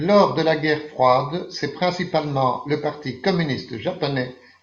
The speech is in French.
Lors de la guerre froide, c’est principalement le parti communiste japonais